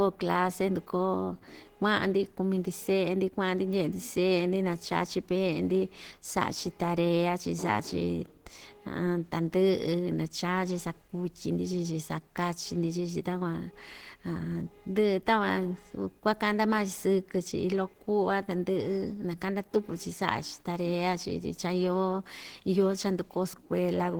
clase ndukoo kuaꞌa‑ndi kumi‑ndi seꞌe‑ndi kuaꞌa‑ndi ndyeꞌe‑ndi seꞌe‑ndi nacha‑chi veꞌe‑ndi saꞌa‑chi tarea‑chi saꞌa‑chi tandɨꞌɨ nachaa‑chi sakutyi‑ndi chii‑chi sakachi‑ndi chii‑chi takuan ndɨꞌɨ takuan kuakanda maa‑chi sɨkɨ‑chi iin loꞌo kuaꞌa ta ndɨꞌɨ nakanda tuku‑chi saꞌa‑chi tarea‑chi tyi chaa yoo yoo cha ndukoo skuela